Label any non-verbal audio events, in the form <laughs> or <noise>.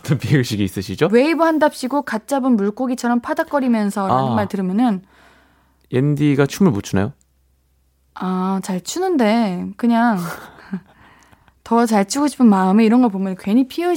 어떤 피해 의식이 있으시죠? 웨이브 한답시고 갓 잡은 물고기처럼 파닥거리면서라는 아. 말 들으면은 옌디가 춤을 못 추나요? 아, 잘 추는데 그냥 <laughs> 더잘 치고 싶은 마음에 이런 걸 보면 괜히 피의식이